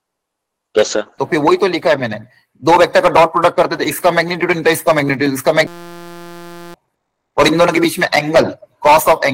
कैसा yes, तो फिर वही तो लिखा है मैंने दो वेक्टर का डॉट प्रोडक्ट करते थे इसका मैग्नीट्यूड इनटू इसका मैग्नीट्यूड इसका मैग्नीट्यूड और इन दोनों के बीच में एंगल कॉस ऑफ